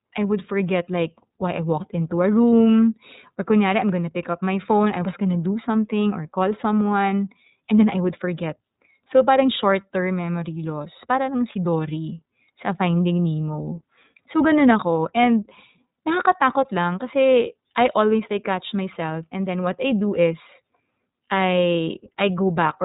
I would forget like why I walked into a room, or kunyari, I'm gonna pick up my phone, I was gonna do something or call someone, and then I would forget. So parang short-term memory loss, parang si Dory sa Finding Nemo. So ganun ako, and nakakatakot lang kasi I always like catch myself and then what I do is I I go back